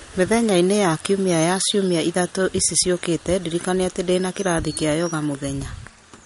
Mĩthenya-inĩ ya kiumia ya ciumia ithatũ ici ciũkĩte ndirikania atĩ ndĩna kĩrathi kĩa yoga mũthenya